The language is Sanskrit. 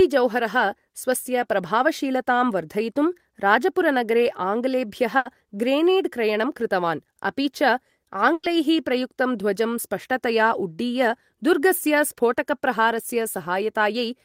जौहरः, स्वस्य प्रभावशीलतां वर्धयितुं राजपुरनगरे आङ्ग्लेभ्यः ग्रेनेड् क्रयणं कृतवान्, अपि च आङ्ग्लैः प्रयुक्तं ध्वजं स्पष्टतया उड्डीय दुर्गस्य स्फोटकप्रहारस्य सहायतायै